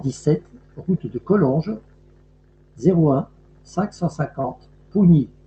dix-sept route de Collonges, zéro un, cinq cent cinquante Pougny